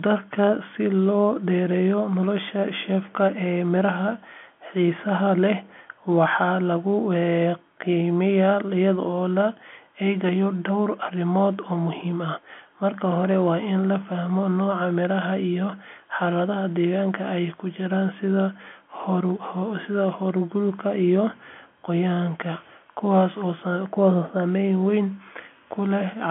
Iskudarka si loo dheereeyo nolosha shelf ee miraha xiisaha leh waxaa lagu qiimeeyaa iyadoo la eegayo dhowr arrimood oo muhiim ah. Marka hore, waa in la fahmaa nooca miraha iyo xaaladaha deegaanka ay ku jiraan sida heerkulka iyo qoyaanka, kuwaas oo saameyn weyn ku leh